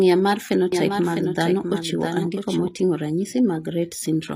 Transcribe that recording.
mar phenotype mag dhano ochiwo andika moting`o ranyisi mag Rett Syndrome..